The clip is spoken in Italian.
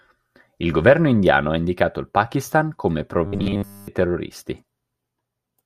Il governo indiano ha indicato il Pakistan come provenienza dei terroristi.